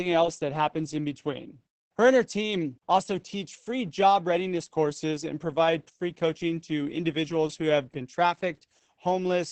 else that happens in between. Her and her team also teach free job readiness courses and provide free coaching to individuals who have been trafficked, homeless,